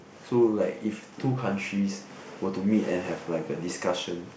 so like if two countries were to meet and have like a discussion